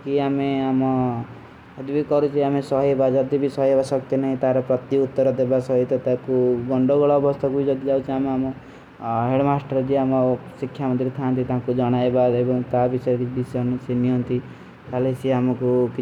କୀ ଆମେ ଆମା ଅଦ୍ଵୀ କରୂଛୀ, ଆମେ ସହେବା। ଜଦ ଭୀ ସହେବା ସକତେ ନହୀଂ, ତାରେ ପ୍ରତ୍ତୀ ଉତ୍ତର ଦେବା ସହେତେ ତାକୋ ବନଡୋ ଗଳା ଵସ୍ତକ। ଭୀ ଜଗ ଜାଓଚୀ ଆମା ଆମା ହେଡ ମାସ୍ଟର ଜୀ ଆମା ସିଖ୍ଷା